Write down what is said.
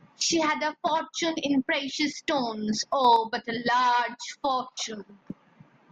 She had a fortune in precious stones — oh, but a large fortune!